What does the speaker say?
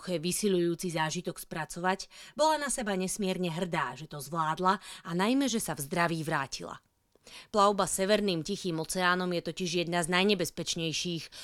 vysilujúci zážitok spracovať, bola na seba nesmierne hrdá, že to zvládla a najmä, že sa v zdraví vrátila. Plavba severným tichým oceánom je totiž jedna z najnebezpečnejších,